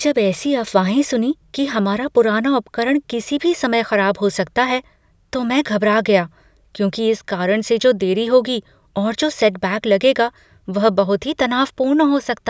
जब ऐसी अफवाहें सुनीं कि हमारा पुराना उपकरण किसी भी समय खराब हो सकता है तो मैं घबरा गया, क्योंकि इस कारण से जो देरी होगी और जो सेटबैक लगेगा वह बहुत ही तनावपूर्ण हो सकता